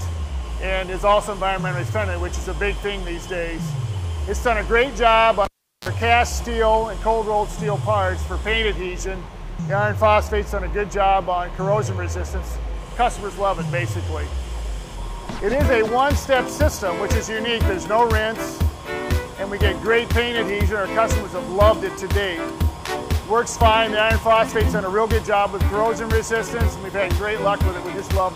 and is also environmentally friendly, which is a big thing these days. It's done a great job on cast steel and cold rolled steel parts for paint adhesion. The iron phosphate's done a good job on corrosion resistance. Customers love it, basically. It is a one-step system, which is unique. There's no rinse, and we get great paint adhesion. Our customers have loved it to date. Works fine. The iron phosphate's done a real good job with corrosion resistance, and we've had great luck with it. We just love